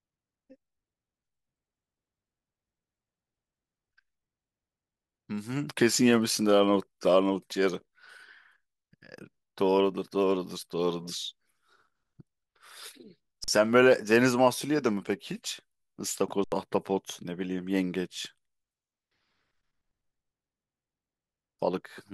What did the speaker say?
Hı hı, kesin yemişsindir Arnavut, Arnavut ciğeri. Doğrudur, doğrudur, doğrudur. Sen böyle deniz mahsulü yedin mi peki hiç? Istakoz, ahtapot, ne bileyim yengeç, balık